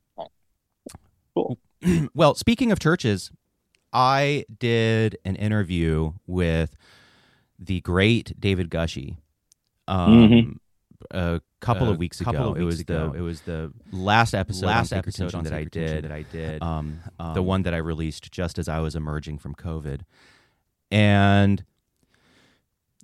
Cool. well, speaking of churches, I did an interview with the great David Gushy um, mm-hmm. a couple of weeks ago. It was the last episode on sacred tension that I did, um, the one that I released just as I was emerging from COVID, and